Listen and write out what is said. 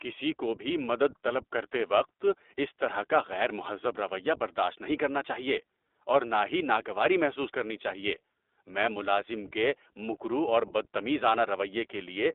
‏کسی کو بھی مدد طلب کرتے وقت اس طرح کا غیر مہذب رویہ برداشت نہیں کرنا چاہیے اور نہ ہی ناگواری محسوس کرنی چاہیے۔ میں ملازم کے مکروہ اور بدتمیزانہ رویے کے لیے